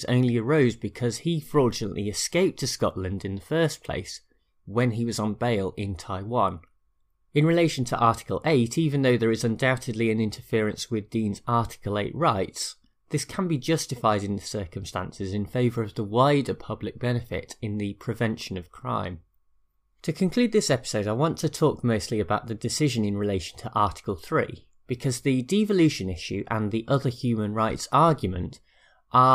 only arose because he fraudulently escaped to Scotland in the first place when he was on bail in Taiwan. In relation to Article 8, even though there is undoubtedly an interference with Dean's Article 8 rights, this can be justified in the circumstances in favour of the wider public benefit in the prevention of crime. To conclude this episode, I want to talk mostly about the decision in relation to Article 3, because the devolution issue and the other human rights argument